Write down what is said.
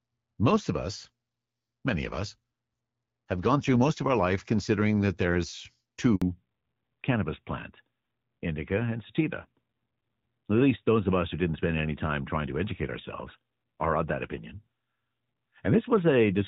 Most of us, many of us, have gone through most of our life considering that there's two cannabis plants, indica and sativa. At least those of us who didn't spend any time trying to educate ourselves are of that opinion. And this was a